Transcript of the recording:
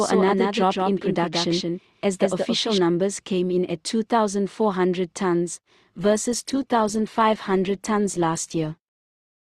saw another drop in production, as the official numbers came in at 2,400 tons versus 2,500 tons last year.